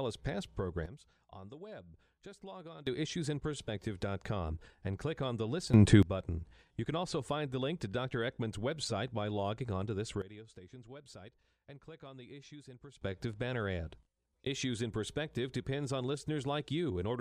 as past programs on the web. Just log on to issuesinperspective.com and click on the Listen To button. You can also find the link to Dr. Eckman's website by logging onto this radio station's website and click on the Issues in Perspective banner ad. Issues in Perspective depends on listeners like you in order